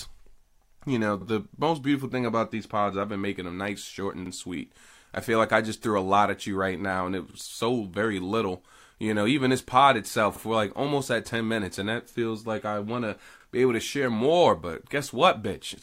you know, the most beautiful thing about these pods, I've been making them nice, short and sweet. I feel like I just threw a lot at you right now and it was so very little. You know, even this pod itself, we're like almost at 10 minutes, and that feels like I want to be able to share more. But guess what, bitch? It's